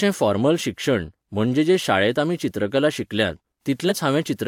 formal शिक्षण, म्हणजे जें शाळेंत आमी चित्रकला शिकल्यांत, तितलेंच हांवें